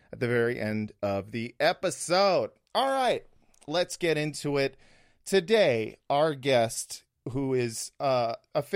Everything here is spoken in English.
at the very end of the episode. All right, let's get into it. Today, our guest who is uh, a